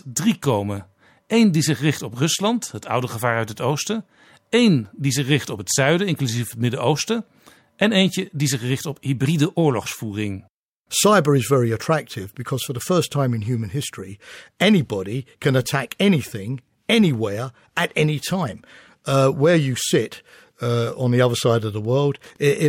drie komen. Eén die zich richt op Rusland, het oude gevaar uit het oosten. Eén die zich richt op het zuiden, inclusief het Midden-Oosten. En eentje die zich richt op hybride oorlogsvoering. Cyber is very attractive because for the first time in human history, anybody can attack anything, anywhere, at any time. Uh, where you sit uh, on the other side of the world, it,